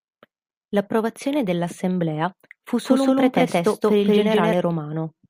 L'approvazione dell'assemblea fu solo un pretesto per il generale romano.